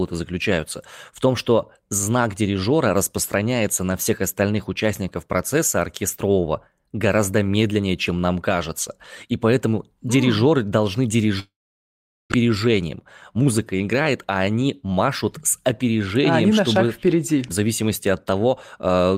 заключаются? В том, что знак дирижера распространяется на всех остальных участников процесса оркестрового гораздо медленнее, чем нам кажется. И поэтому ну. дирижеры должны дирижировать опережением. Музыка играет, а они машут с а опережением, а они чтобы... на шаг впереди. В зависимости от того, э,